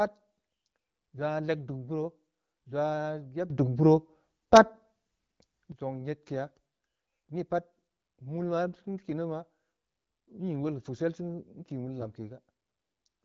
zong aah leg dug beuroo, zong aah yeb duk beu roo, pat zong nyedkeya, ni pat nwul waa ntii kiin, nying woll keu puksel sen geu, nkii nwull lamke gaa,